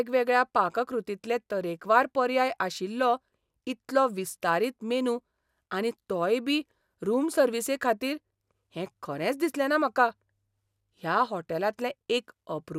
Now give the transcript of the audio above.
वेगवेगळ्या पाककृतींतलें तरेकवार पर्याय आशिल्लो इतलो विस्तारीत मेनू आनी तोय बी रूम सर्विसेखातीर हें खरेंच दिसलेंना म्हाका. ह्या होटॅलांतलें एक